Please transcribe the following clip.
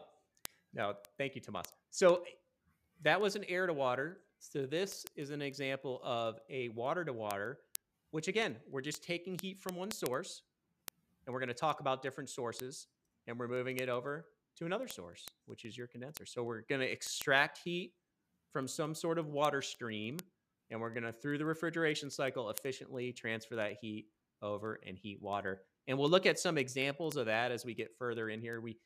no, thank you, Tomas. So that was an air to water. So this is an example of a water to water, which again, we're just taking heat from one source and we're going to talk about different sources and we're moving it over to another source, which is your condenser. So we're going to extract heat from some sort of water stream and we're going to, through the refrigeration cycle, efficiently transfer that heat over and heat water. And we'll look at some examples of that as we get further in here. We